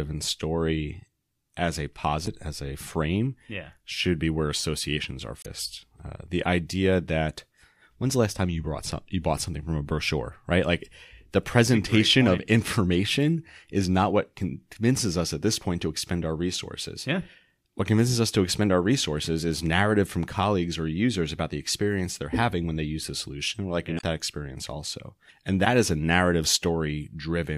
and story as a posit, as a frame, yeah. should be where associations are focused. Uh, the idea that when's the last time you brought some, you bought something from a brochure, right? Like the presentation of information is not what convinces us at this point to expend our resources. Yeah. What convinces us to expend our resources is narrative from colleagues or users about the experience they're having when they use the solution. We're like, you that experience also. And that is a narrative story driven